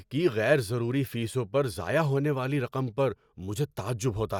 کی غیر ضروری فیسوں پر ضائع ہونے والی رقم پر مجھے تعجب ہوتا